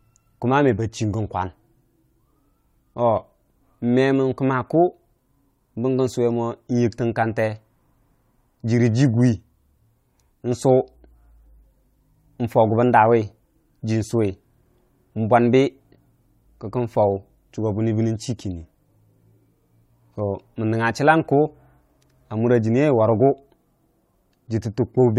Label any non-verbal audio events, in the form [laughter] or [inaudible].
[unintelligible] me ba chii gən kwan [hesitation] me mən kəmma ku bəngə nsuwe mo yiktən kante jirə jiguwi neu mən jau gʊ bən dawu jin sumi kə kən jau chugobʊni bənən chii kini mən nəngnga chəllang ku a mura gəttə kwawu